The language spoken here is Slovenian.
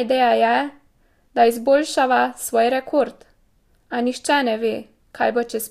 ideja je, da izboljšava svoj rekord, a nihče ne ve, kaj bo čez